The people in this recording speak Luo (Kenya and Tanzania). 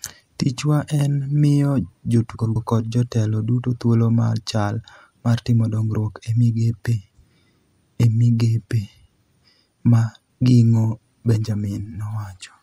"Tichwa en miyo jotugo kod jotelo duto thuolo machal mar timo dongruok e migepegi e migepe ma gin-go", Benjamin nowacho